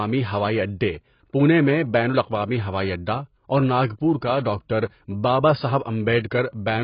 ہوائی اڈے پونےمیں بین الاقوامی ہوائی اڈہ اور ناگپور کا ڈاکٹر بابا صاحب امبیڈکر بین